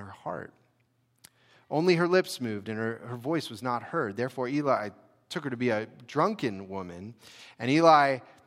her heart. Only her lips moved, and her, her voice was not heard. Therefore, Eli took her to be a drunken woman. And Eli